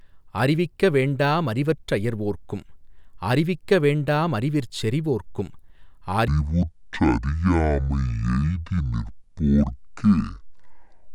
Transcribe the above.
அறிவிக்க வேண்டா மறிவற் றயர்வோர்க்கும் அறிவிக்க வேண்டா மறிவிற் செறிவோர்க்கும் அறிவுற் றறியாமை யெய்திநிற் போர்க்கே